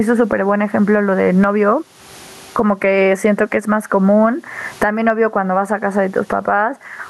hizo súper buen ejemplo lo del novio. Como que siento que es más común. También obvio cuando vas a casa de tus papás.